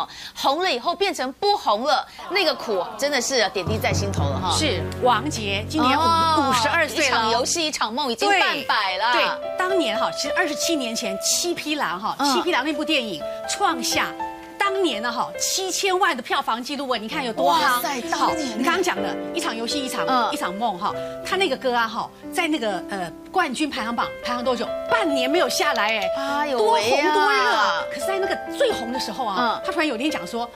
红了以后变成不红了，那个苦真的是点滴在心。是王杰，今年五五十二岁了。一场游戏，一场梦，已经半百了。对，当年哈，其实二十七年前，《七匹狼》哈，《七匹狼》那部电影创下。当年呢，哈，七千万的票房记录，喂，你看有多夯。好，你刚刚讲的一场游戏，一场一场梦，哈，他那个歌啊，哈，在那个呃冠军排行榜排行多久？半年没有下来，哎，多红多热。可是，在那个最红的时候啊，他突然有天讲说，